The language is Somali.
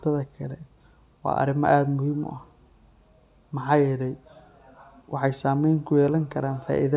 kale waa arrimo aad u muhiim ah, maxaa yeelay waxay saameyn ku yeelan karaan